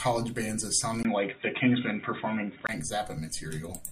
college bands as sounding like "the Kingsmen performing Frank Zappa material".